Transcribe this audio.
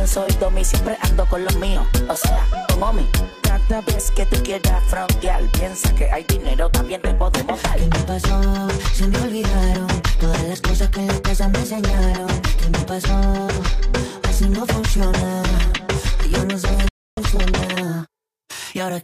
soy Domi. Siempre ando con los míos. O sea, con Omi. Cada vez que te quieras frontear, piensa que hay dinero, también te podemos dar. ¿Qué me pasó? Se me olvidaron todas las cosas que en la casa me enseñaron. ¿Qué me pasó? Así no funciona. Yo no soy persona. Y ahora